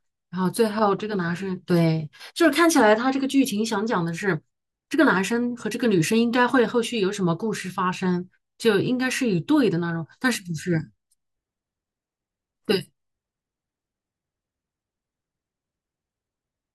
然后最后这个男生对，就是看起来他这个剧情想讲的是，这个男生和这个女生应该会后续有什么故事发生，就应该是一对的那种，但是不是？对。